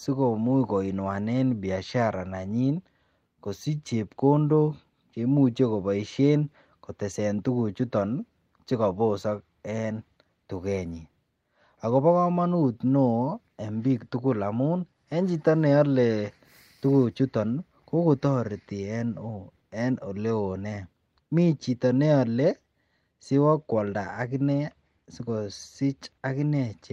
sikumuch koinuane Biashara nenyinet kosich chepkondok cheimuche kobaishen kotesen tuguk chuton chekabisak en tgenyin ako kamanut neon en bik tugul amun en Chito neyale tuguk chiton kotareti en oleon nei mi neyole sikobokwalda akinee sikosich akinee